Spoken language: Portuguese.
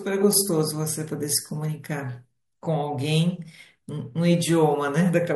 gostoso você poder se comunicar com alguém no, no idioma, né, daquela